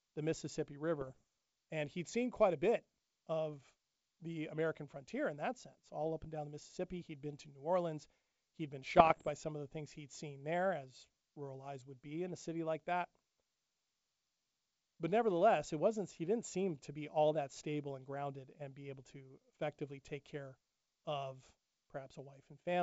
the Mississippi River. And he'd seen quite a bit of the American frontier in that sense, all up and down the Mississippi. He'd been to New Orleans. He'd been shocked by some of the things he'd seen there, as rural eyes would be in a city like that. But nevertheless, it wasn't he didn't seem to be all that stable and grounded and be able to effectively take care of perhaps a wife and family.